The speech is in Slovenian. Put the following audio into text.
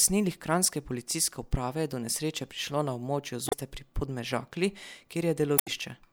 pojasnilih kranjske policijske uprave je do nesreče prišlo na območju ceste pri Podmežakli, kjer je delovišče.